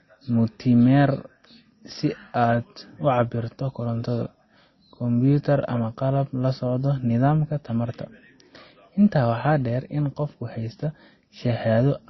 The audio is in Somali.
Multimeter si aad u cabirto koronto Kombuyuutar ama qalab la socdo nidaamka tamarta Intaa waxaa dheer, waa in qofku haystaa shahaado